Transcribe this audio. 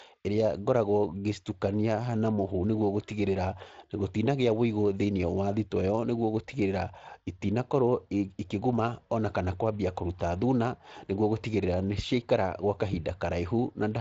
ĩrĩa ngoragwo ngĩcitukania na mũhu nĩguo gũtigĩrĩra gũtinagĩa wĩigo thĩiniĩ wa thitoo ĩyo. Nĩguo gũtigĩrĩra itinakorwo ikĩguma ona kana kwambia kũruta thuna, nĩguo gũtigĩrĩra nĩ ciaikara gwa kahinda karaihu na